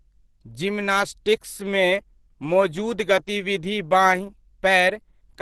जिमनास्टिक्समे मोजूद गतिविधि बाँहि, पएर,